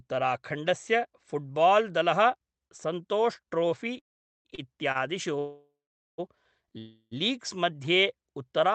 उत्तराखण्डस्य फ़ुट्बाल्दलः सन्तोष्ट्रोफ़ी इत्यादिषु लीग्स्मध्ये